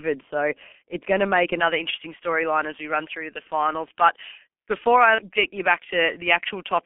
So it's going to make another interesting storyline as we run through the finals. But before I get you back to the actual topic